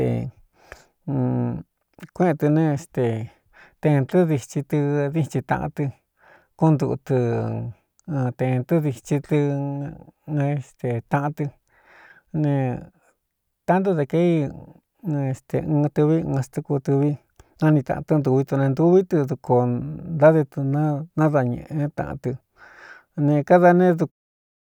kuéꞌēn tɨ ne se tentɨ́ dithi tɨ ditin taꞌan tɨ kúntuꞌu tɨ ntēntɨ́ dichi tɨ é stee taꞌan tɨ ne tanto de kei n ste ɨɨn tɨví ɨɨn stuku dɨví náni taꞌan tɨ́ntuví tu ne ntuví tɨ duku ā táde tu nádañēꞌé taꞌan tɨ ne kada né dukan náni